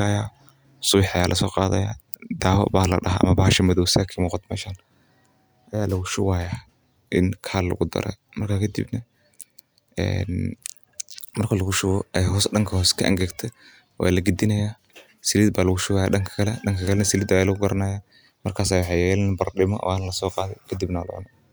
subixi ayaa lasoo qadaya kadib bahashan ayaa lagu shubaa marki aay gees ka madoobato waa lagadinaa salid ayaa lagu shubaa ilaa aay karto.